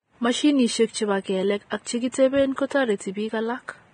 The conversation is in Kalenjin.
Mashinishek chebo kelek ak chegiteben kotareti bik alak